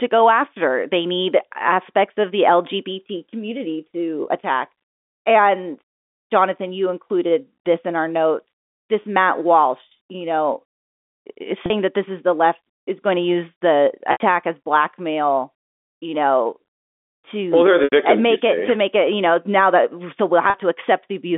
to go after. They need aspects of the LGBT community to attack. And Jonathan, you included this in our notes. This Matt Walsh, you know, saying that this is the left is going to use the attack as blackmail, you know, to well, they're the victims, make it say. to make it, you know, now that so we'll have to accept the abuse